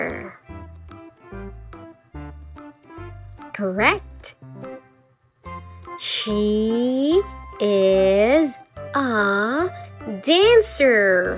Correct. She is a dancer.